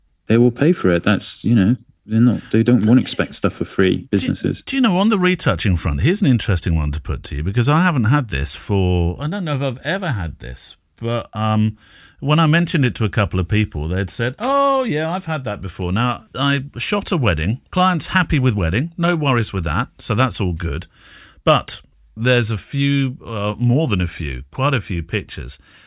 they will pay for it that's you know they're not they don't want to expect stuff for free businesses do, do, you know on the retouching front here's an interesting one to put to you because i haven't had this for i don't know if i've ever had this but um, when i mentioned it to a couple of people they'd said oh yeah i've had that before now i shot a wedding clients happy with wedding no worries with that so that's all good but there's a few uh, more than a few quite a few pictures